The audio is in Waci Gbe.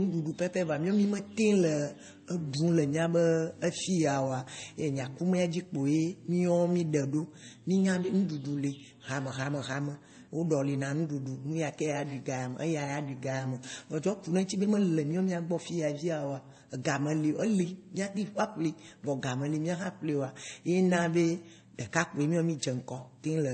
nuɖuɖu pɛpɛ vɔa mìɔ mì me teŋ le eɖum le mìabe fiya oa, ye nyi akumea dzi kpoa mìawo ya mì ɖeɖo. Mì yna be nuɖuɖu li hame hame hame woɖɔli na nuɖuɖu, nuya ke aɖui ga ya me, eya aɖui ga ya me. Vɔ tsɔ kuɖe eŋti be mele mìagbɔ fiya via oa, ega me li o eli mìateŋ aƒli vɔ ga meli mìa xa ƒli oa, ye na be ɖeka kpoe mìawo mì dze ŋgɔ teŋ le